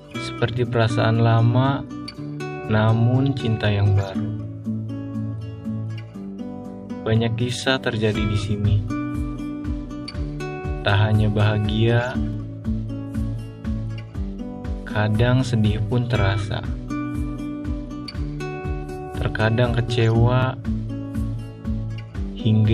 Seperti perasaan lama, namun cinta yang baru. Banyak kisah terjadi di sini. Tak hanya bahagia, kadang sedih pun terasa. Terkadang kecewa, hingga